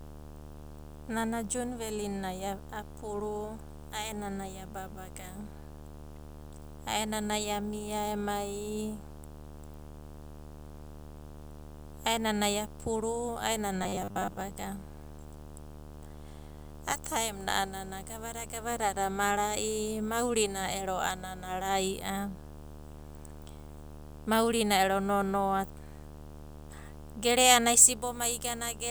Nana jun veli nai apuru, a'aenanai a babaga, a'aenanai amia emai, a'aenanai apuru, a'aenanai a babaga. A'a taem nai a'ana gavada gavadada mara'i, maurina ero a'ana rai'a, maurina ero nonoa. Gere'anai sibomai iganagere